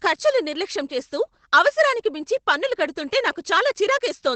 ఖర్చులు నిర్లక్ష్యం చేస్తూ, అవసరానికి మించి పన్నులు కడుతుంటే నాకు చాలా చిరాకేస్తోంది.